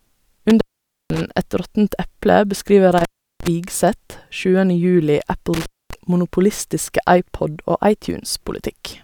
"Et råttent eple" beskriver Spigseth Apples monopolistiske iPod- og iTunes-politikk.